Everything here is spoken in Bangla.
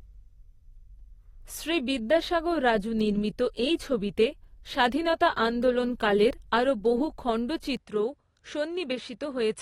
শ্রী বিদ্যাসাগর রাজু নির্মিত এই ছবিটিতে স্বাধীনতা আন্দোলনকালের আরও বহু খণ্ডচিত্রও সন্নিবেশিত হয়েছে।